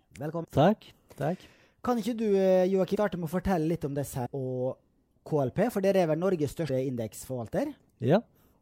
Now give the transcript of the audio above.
Velkommen. Takk. Takk. Kan ikke du eh, Joachim, starte med å fortelle litt om deg selv og KLP? For dere er vel Norges største indeksforvalter? Ja,